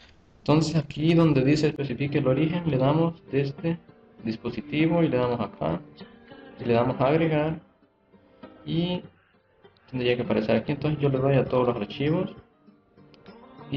Entonces aquí donde dice especifique el origen, le damos de este dispositivo y le damos acá. Y le damos agregar y tendría que aparecer aquí entonces yo le doy a todos los archivos